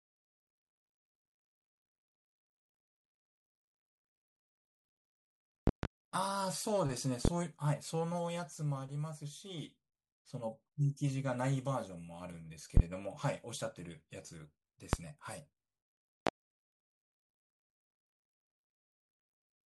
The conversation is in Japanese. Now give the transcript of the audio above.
ああ、そうですね。そういう、はい。そのやつもありますし、その、生地がないバージョンもあるんですけれども、はい。おっしゃってるやつですね。はい。